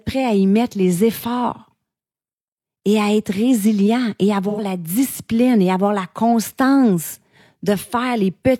prêt à y mettre les efforts et à être résilient et avoir la discipline et avoir la constance de faire les petits